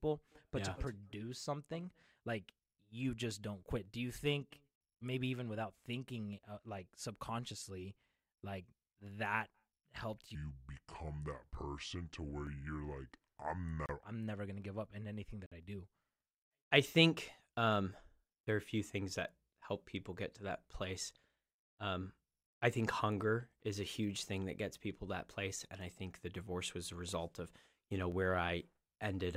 people, but yeah. to produce something. Like you just don't quit. Do you think maybe even without thinking, uh, like subconsciously, like that helped you become that person to where you're like i'm not i'm never going to give up in anything that i do i think um, there are a few things that help people get to that place um, i think hunger is a huge thing that gets people that place and i think the divorce was a result of you know where i ended